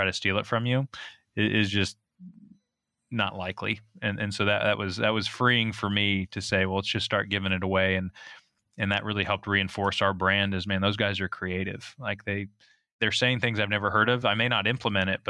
to steal it from you is just not likely. And and so that that was that was freeing for me to say, well, let's just start giving it away and and that really helped reinforce our brand as man, those guys are creative. Like they they're saying things I've never heard of. I may not implement it,